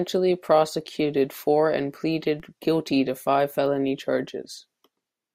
eventually prosecuted for and pleaded guilty to five felony charges.